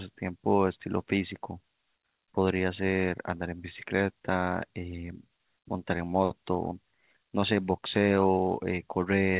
pasatiempo estilo físico. Podría ser andar en bicicleta, eh, montar en moto, no sé, boxeo, eh, correr,